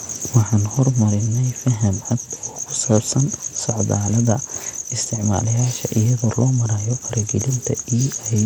Waxaan horumarinay faham cad oo ku saabsan socdaalada isticmaalayaasha iyada oo loo marayo faragelinta